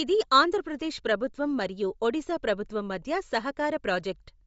ఇది ఆంధ్రప్రదేశ్ ప్రభుత్వం మరియు ఒడిశా ప్రభుత్వం మధ్య సహకార ప్రాజెక్ట్.